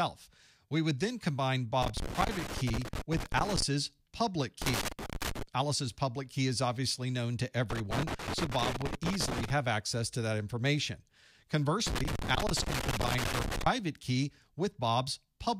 We would then combine Bob's private key with Alice's public key. Alice's public key is obviously known to everyone, so Bob would easily have access to that information. Conversely, Alice can combine her private key with Bob's public